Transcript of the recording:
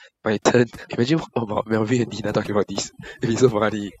my turn imagine what about Melvin and Dina talking about this